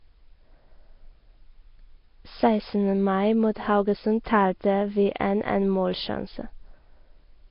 16. mai mot Haugesund talte vi 1 - én - målsjanse.